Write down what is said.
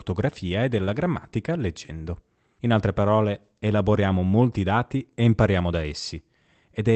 dell'ortografia e della grammatica leggendo. In altre parole, elaboriamo molti dati e impariamo da essi. Ed è